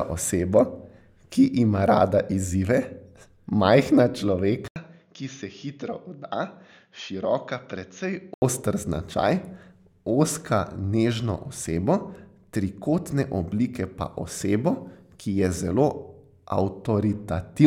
osebo, ki ima rada izzive, majhna človeka, ki se hitro vda, široka precej oster značaj, ozka nežno osebo, trikotne oblike pa osebo, ki je zelo avtoritativna.